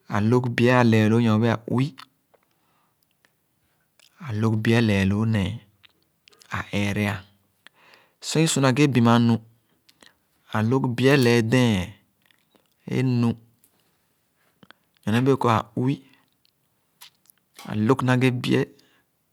a lõg bi-eh ã leelo nyor bẽẽ kɔr a uwi. Ã lõg bi-eh leeloo nẽẽ, a eeera-a Sor isu na ghe biima nu, ã lõg bi-eh lee dẽẽn nu nyorne bee kɔr ã uwi. Ã lõg na ghe bi-eh